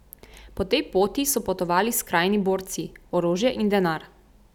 Po tej poti so potovali skrajni borci, orožje in denar.